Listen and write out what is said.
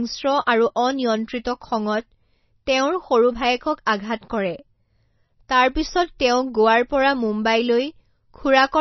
হিংস্ৰ আৰু অনিয়ন্ত্ৰিত খঙত তেওঁৰ সৰু ভায়েকক আঘাত কৰে, তাৰ পিছত তেওঁক গোৱাৰ পৰা মুম্বাইলৈ খুৰাকৰ